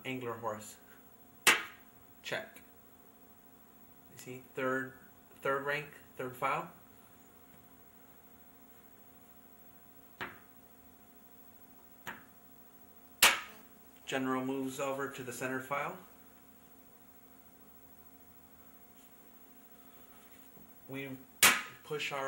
angler horse. Check. You see, third, third rank, third file. General moves over to the center file. We push